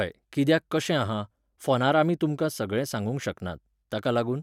हय , कित्याक कशें आहा, फोनार आमी तुमकां सगळें सांगूंक शकनात, ताका लागून